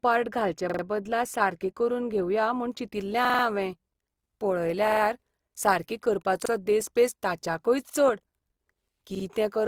Part घालचे बदला सारकी करून घेवया म्हूण चिंतिल्लें हावें, पळयल्यार सारकी करपाचो देस्पेस ताच्याकय चड. कितें करप